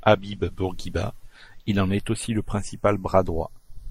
Habib Bourguiba, il en est aussi le principal bras droit.